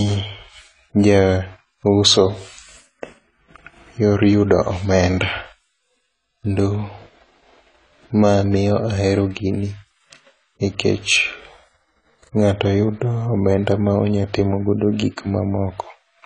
jauso yor yudo omenda kendo ma miyo ahero gini nikech ngato yudo omenda monyatimo go gikmoko